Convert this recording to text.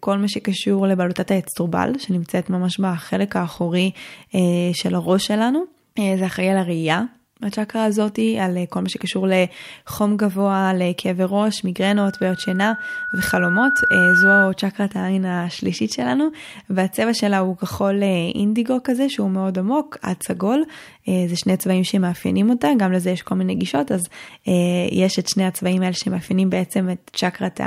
כל מה שקשור לבלוטת האצטרובל, שנמצאת ממש בחלק האחורי של הראש. שלנו. אה, זה אחראי על הראייה, הצ'קרה הזאתי, על אה, כל מה שקשור לחום גבוה, לכאבי ראש, מיגרנות, בעיות שינה וחלומות. אה, זו צ'קרת העין השלישית שלנו, והצבע שלה הוא כחול אינדיגו כזה, שהוא מאוד עמוק, עד סגול. זה שני צבעים שמאפיינים אותה, גם לזה יש כל מיני גישות, אז יש את שני הצבעים האלה שמאפיינים בעצם את צ'קרת